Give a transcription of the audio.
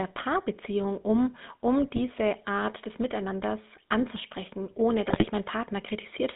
der Paarbeziehung um, um diese Art des Miteinanders anzusprechen, ohne dass sich mein Partner kritisiert